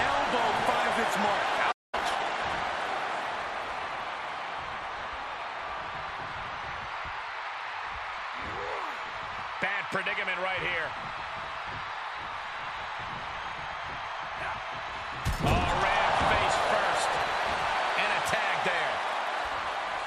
elbow finds its mark. Ouch. Bad predicament right here.